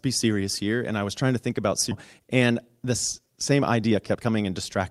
be serious here. And I was trying to think about serious and this same idea kept coming and distracting